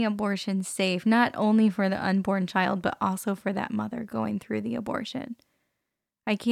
abortion safe not only for the unborn child but also for that mother going through the abortion? I can't